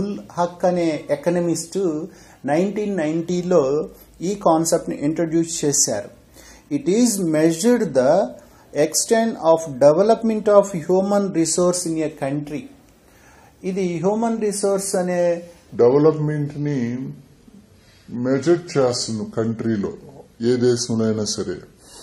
ul Haq అనే 1990 nineteen నైంటీలో concept కాన్సెప్ట్ని ఇంట్రడ్యూస్ చేశారు it is extend of development of human resource in a country ఇది హ్యూమన్ రిసోర్స్ అనే డెవలప్మెంట్ని మెజర్ చేస్తుంది కంట్రీలో ఏ దేశంలో అయినా సరే